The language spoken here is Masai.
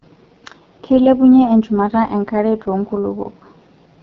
Keilepunyie enchumata enkare toonkulupuok.